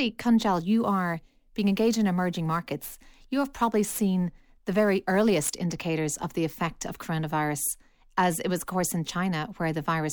Kunjal, you are being engaged in emerging markets. You have probably seen the very earliest indicators of the effect of coronavirus, as it was, of course, in China where the virus